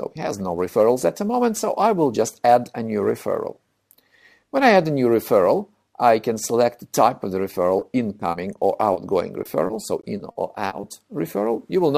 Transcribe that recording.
So he has no referrals at the moment, so I will just add a new referral. When I add a new referral, I can select the type of the referral, incoming or outgoing referral, so in or out referral. You will